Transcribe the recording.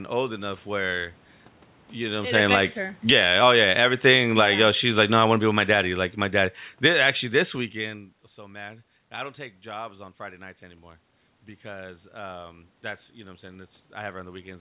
old enough where you know what I'm it saying? Like, her. yeah, oh yeah, everything. Like, yeah. yo, she's like, no, I want to be with my daddy. Like, my dad. This, actually, this weekend, so mad. I don't take jobs on Friday nights anymore because um, that's you know what I'm saying. That's I have her on the weekends, and I